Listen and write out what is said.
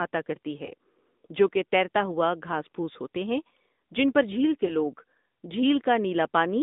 احاطہ کرتی ہے جو کہ تیرتا ہوا گھاس پھونس ہوتے ہیں، جن پر جھیل کے لوگ، جھیل کا نیلا پانی